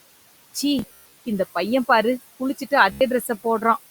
ச்சீ, இந்த பையன் பாரு குளிச்சிட்டு அதே டிரஸ்ஸ போடுறான்.